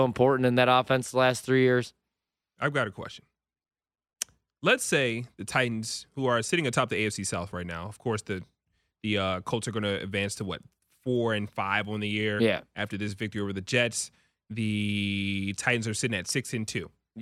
important in that offense the last three years. I've got a question. Let's say the Titans, who are sitting atop the AFC South right now, of course the the uh, Colts are going to advance to what four and five on the year. Yeah. After this victory over the Jets, the Titans are sitting at six and two.